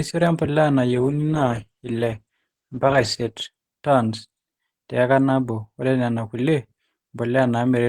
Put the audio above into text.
erisioro empolea nayieuni naa 6-8 tons teeka nabo. ore nena kulie mpolea naamirri